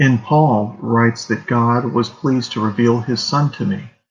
In Paul writes that God was pleased to reveal his son to me.